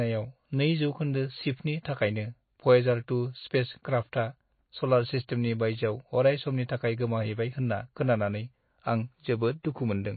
2% शिफ्टनि थाखायनो भयेजार-2 स्पेस-क्राफ्टआ सलार-सिस्टेमनि बायजोआव अराय समनि थाखाय गोमाहैबाय होन्ना खोनानानै आं जोबोद दुखु मोनदों।